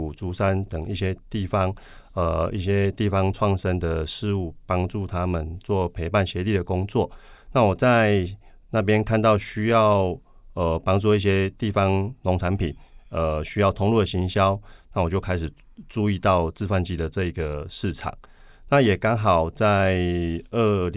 竹山等一些地方，呃，一些地方创生的事物，帮助他们做陪伴协力的工作。那我在。那边看到需要呃帮助一些地方农产品呃需要通路的行销，那我就开始注意到自贩机的这个市场。那也刚好在二